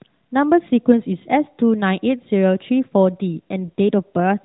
number sequence is S two nine eight zero three four D and date of birth